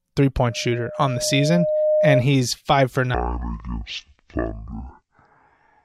three point shooter on the season, and he's five for nine against the Thunder